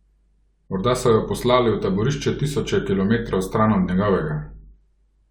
Morda so jo poslali v taborišče tisoče kilometrov stran od njegovega!